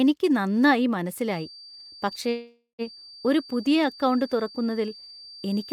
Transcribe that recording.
എനിക്ക് നന്നായി മനസ്സിലായി. പക്ഷെ, ഒരു പുതിയ അക്കൌണ്ട് തുറക്കുന്നതില്‍ എനിക്കു ആശങ്കയുണ്ട്.